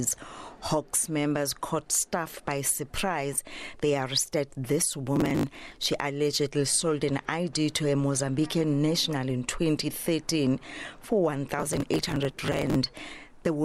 Hawks members caught staff by surprise. They arrested this woman. She allegedly sold an ID to a Mozambican national in 2013 for 1,800 rand. The